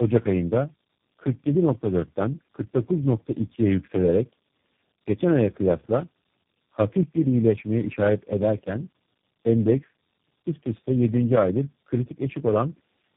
Ocak ayında 47.4'ten 49.2'ye yükselerek geçen aya kıyasla hafif bir iyileşmeye işaret ederken endeks üst üste 7. aydır kritik eşik olan